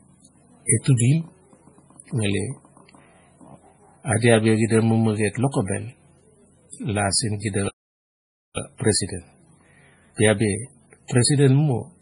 etudim ngali adi abia xida mamaet lokobel la sin xida president. Biabi president mu